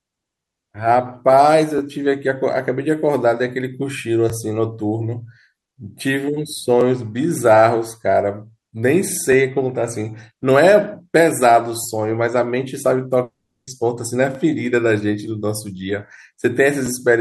Rapaz, eu tive aqui, aco- acabei de acordar daquele cochilo assim noturno. Tive uns sonhos bizarros, cara. Nem sei como tá assim. Não é pesado o sonho, mas a mente sabe tocar pontos assim na ferida da gente do nosso dia. Você tem essas